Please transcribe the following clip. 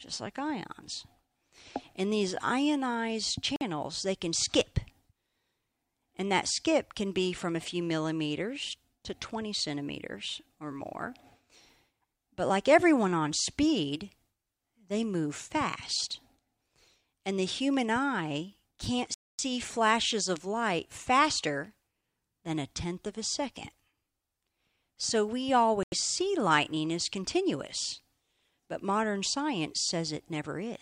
just like ions. And these ionized channels, they can skip. And that skip can be from a few millimeters to 20 centimeters or more. But like everyone on speed, they move fast. And the human eye can't see flashes of light faster than a tenth of a second. So we always see lightning as continuous, but modern science says it never